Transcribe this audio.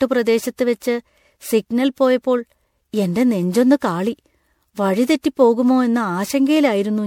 കാട്ടുപ്രദേശത്ത് വെച്ച് സിഗ്നൽ പോയപ്പോൾ എൻ്റെ നെഞ്ചൊന്ന് കാളി. വഴിതെറ്റി പോകുമോ എന്ന ആശങ്കയിലായിരുന്നു